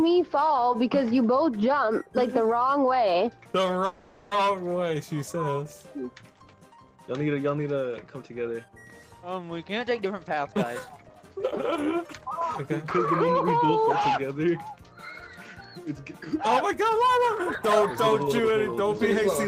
me fall because you both jump like the wrong way. The wrong way, she says. Y'all need to y'all need to come together. Um, we can't take different paths, guys. Because the moment we both fall together, oh my god, Lila! Don't don't do it! Don't be hasty,